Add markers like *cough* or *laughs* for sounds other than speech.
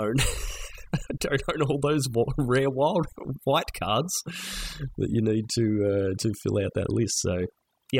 own. *laughs* don't own all those rare wild *laughs* white cards that you need to uh, to fill out that list. So yeah,